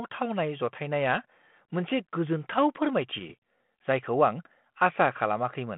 थावनाय जथायनाया मोनसे गोजोनथाव फोरमायथि जायखौ आं आसा खालामाखैमोन।